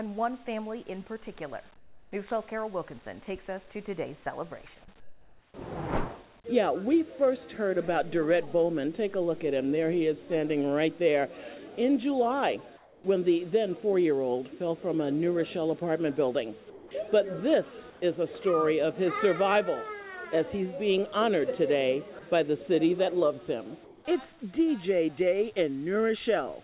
and one family in particular. News 12's Carol Wilkinson takes us to today's celebration. Yeah, we first heard about Durrett Bowman. Take a look at him. There he is standing right there in July when the then four year old fell from a New Rochelle apartment building. But this is a story of his survival as he's being honored today by the city that loves him. It's DJ Day in New The